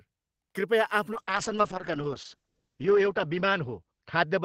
कृपया आफ्नो आसनमा फर्कनुहोस्। यो एउटा विमान हो, खाद्य